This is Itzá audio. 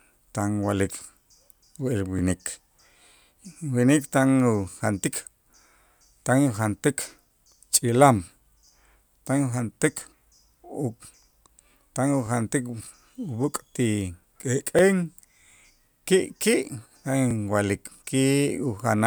tan wa'lik winik b'inij tan ujantik tan ujantik ch'ilam tan ujantik u tan ujantik b'äk' ti k'ek'en ki'ki' tan inwa'lik ki' ujanal